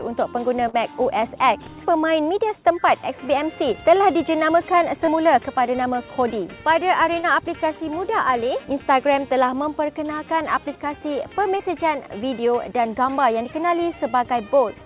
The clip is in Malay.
untuk pengguna Mac OS X. Pemain media setempat XBMC telah dijenamakan semula kepada nama Kodi. Pada arena aplikasi mudah alih, Instagram telah memperkenalkan aplikasi pemesejan video dan gambar yang dikenali sebagai Bolt.